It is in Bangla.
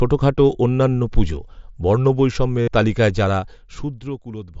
ছোটখাটো অন্যান্য পুজো; বর্ণবৈষম্যের তালিকায় যারা শূদ্রকূলোদ্ভব